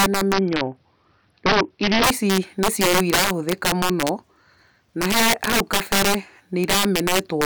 wĩna mĩnyoo. Rĩu irio ici nĩcio rĩu irahũthĩka mũno na he hau kabere nĩiramenetwo